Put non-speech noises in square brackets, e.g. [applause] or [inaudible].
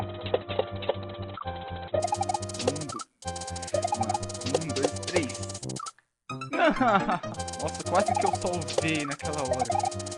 Um, dois, três. [laughs] Nossa, quase que eu salvei naquela hora.